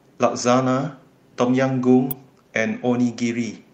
Lasagna Tom Yam Goong and Onigiri